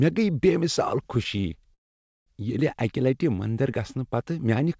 مےٚ گٔیۍ بے مثال خوشی ییٚلہ اكہِ لٹہِ مندر گژھنہٕ پتہٕ میانِہ